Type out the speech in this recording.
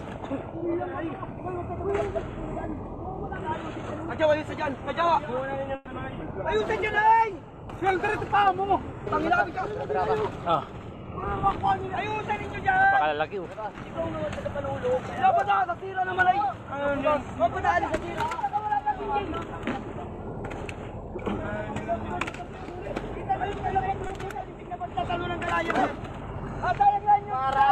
Ajawa, ayusin dyan! Ajawa! Ayusin dyan, ay! Swelter ito pa mo! Tangin na kami ka! Ah! Ayusan ninyo dyan! Napakalalaki oh. Ikaw naman sa kapanulo. Dapat na, nasira naman ay. Dapat na, nasira. Tatalo ng kalayo. Ah, sayang lang yun. Marami